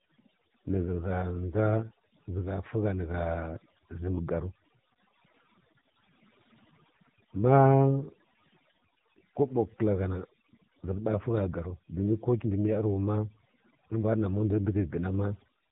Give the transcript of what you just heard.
nə ghə za a ndʒa za fi gha nə gha zəm ganl ma kobo kəl gha na ghə zi ba fi gha garu domin ko kibi miya yarighum ma rə mbw ɗa na ma ndwghə gəna ma